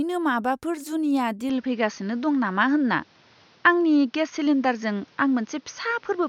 माबाफोर जुनिया डिल फैगासिनो दं नामा होनना। आंनि गेस सिलिन्डारजों आं मोनसे फिसा फोर्बो